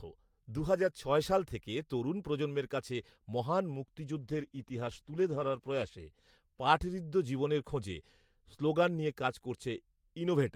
দুহাজার ছয় সাল থেকে তরুন প্রজন্মের কাছে মহান মুক্তিযুদ্ধের ইতিহাস তুলে ধরার প্রয়াসে ‘পাঠঋদ্ধ জীবনের খোঁজে ‘ শ্লোগান নিয়ে কাজ করছে ইনোভেটর